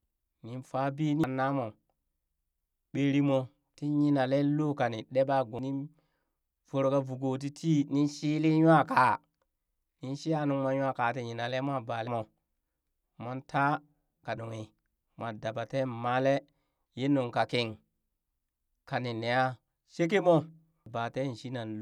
nin faa bii ni namoo ɓerii moo tii yinalee loo kani deeba gong nin voro ka vuko ti tii nin shili nywa kaa ninshiya nuŋ mon nywa kaa tii yinalee, mwa bale lamo. Mon taa ka dabanunghi mwa dabateen malee ye nuŋkakin kani neyaa sakemoo kaba teen shinan